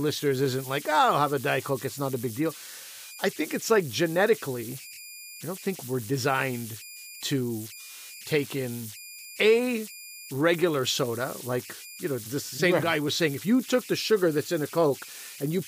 listeners isn't like, oh, have a Diet Coke, it's not a big deal. I think it's like genetically, I don't think we're designed to take in a regular soda like you know, the same right. guy was saying if you took the sugar that's in a Coke and you